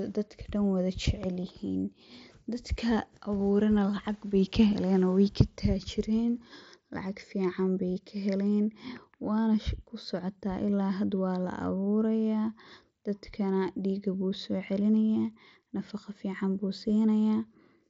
oo dadka dan wada jecelyihin. Dadka aburana lacag bey kaheleno wey katajiren lacag fican bey kahelen wana shaqo socoto ila hada walaaburaya, dadka dhiiga bu usocelinaya nafaqo bu sinaya.